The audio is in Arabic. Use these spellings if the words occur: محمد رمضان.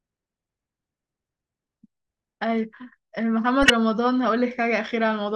أيوة محمد رمضان هقول لك حاجة أخيرة عن الموضوع